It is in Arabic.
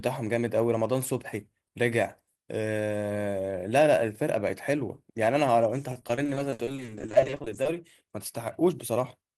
بتاعهم جامد قوي رمضان صبحي رجع آه لا لا الفرقه بقت حلوه يعني انا لو انت هتقارني مثلا تقول لي الاهلي ياخد الدوري ما تستحقوش بصراحه